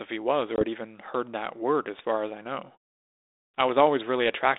was or even heard that word, as far as I know. I was always really attracted